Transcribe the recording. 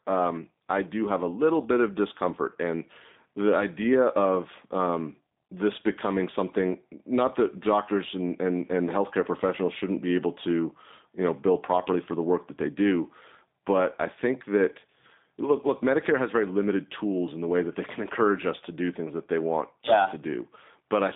um, I do have a little bit of discomfort. And the idea of um, this becoming something, not that doctors and, and, and healthcare professionals shouldn't be able to, you know, bill properly for the work that they do, but I think that look look medicare has very limited tools in the way that they can encourage us to do things that they want yeah. us to do but i